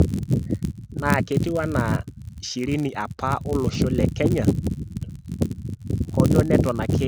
naa ketiu enaa shirini apa olosho le Kenya, hoduo neton ake